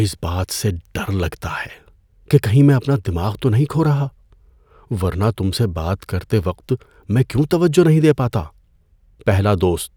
اس بات سے ڈر لگتا ہے کہ کہیں میں اپنا دماغ تو نہیں کھو رہا، ورنہ تم سے بات کرتے وقت میں کیوں توجہ نہیں دے پاتا؟ (پہلا دوست)